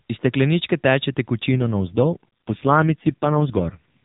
Iz stekleničke teče tekočina navzdol, po slamici pa navzgor.